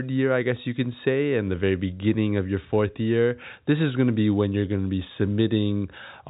year, I guess you can say, and the very beginning of your fourth year. This is going to be when you're going to be submitting